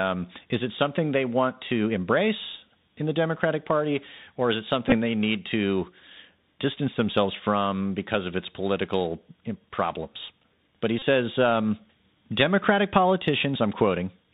um, is it something they want to embrace in the democratic party or is it something they need to distanced themselves from because of its political problems. But he says um, Democratic politicians, I'm quoting,